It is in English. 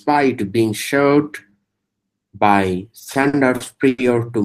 despite being shoved by Sanders prior to